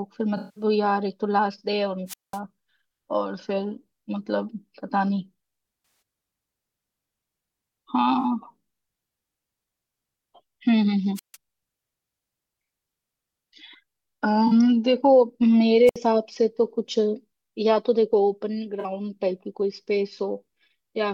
फिर यार एक तो लास्ट डे है उनका और फिर मतलब पता नहीं हाँ हम्म हम्म हम्म। अम, देखो मेरे हिसाब से तो कुछ या तो देखो ओपन ग्राउंड टाइप की कोई स्पेस हो या